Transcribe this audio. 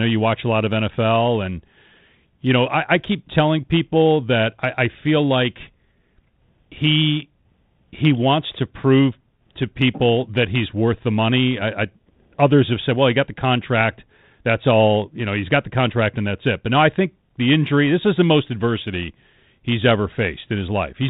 know you watch a lot of NFL, and you know, I, I keep telling people that I, I feel like he he wants to prove to people that he's worth the money. I, I, others have said, well, he got the contract. That's all. You know, he's got the contract, and that's it. But no, I think the injury. This is the most adversity he's ever faced in his life. He's